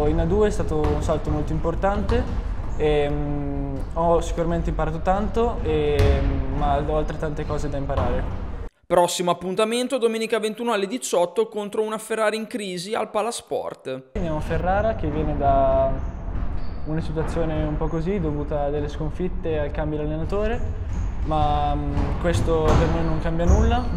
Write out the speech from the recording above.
in A2 è stato un salto molto importante e, ehm, ho sicuramente imparato tanto, e, ehm, ma ho altre tante cose da imparare. Prossimo appuntamento domenica 21 alle 18 contro una Ferrari in crisi al Palasport. Abbiamo Ferrara che viene da una situazione un po' così dovuta a delle sconfitte al cambio di allenatore, ma mm, questo per noi non cambia nulla,